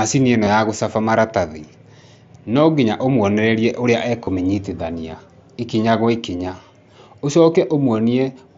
macini ĩno ya gũcaba maratathi, no nginya ũmwonereria ũrĩa ekũmĩnyitithani ikinya gwa ikinya. Ũcoke ũmwonie